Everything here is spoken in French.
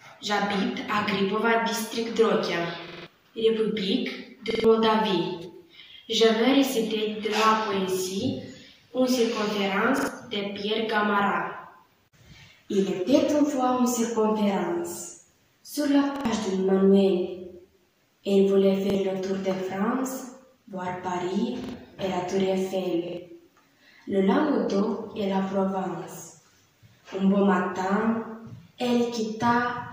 J'habite à Gribova, district d'Rokia, République du Moldavie. Je vais réciter de la poésie une circonférence de Pierre Gamara. Il était une fois une circonférence sur la page du manuel. Il voulait faire le tour de France voire Paris et la Tour Eiffel. Le Languedoc et la Provence. Un beau matin, elle quitta